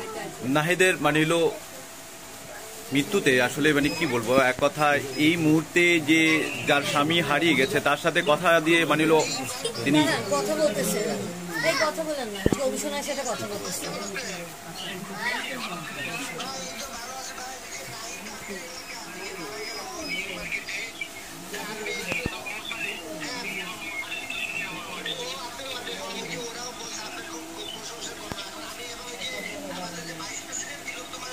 নাহিদের মানে হলো মৃত্যুতে আসলে মানে কি বলবো এক কথা এই মুহূর্তে যে যার স্বামী হারিয়ে গেছে তার সাথে কথা দিয়ে মানিল তিনি কথা বলতেছে